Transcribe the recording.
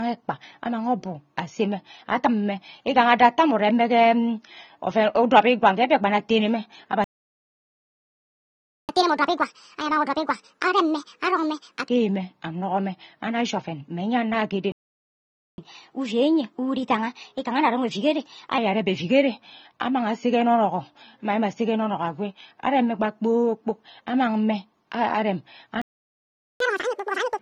ekpa amang ogbu ase mme atum mme igaha adorte ambe rem mme. Udop ikwa ngha mbiakpen nma atene mme abhe atene mme udub ikwa arem mme arong mme akie mme annugor mme annug ashi oven mme eyan onno yo ke den uvieye uru idanya igaha nna areb evikere ayeb areb evikere amang ase ke nonogor annang mme ase ke nonogor akwo arem me kpa kpor kpok amang mme arem anno arong avak enw kpor kpok ovak ewe kpor